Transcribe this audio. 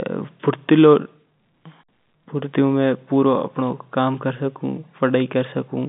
फूर्ति में मारो काम कर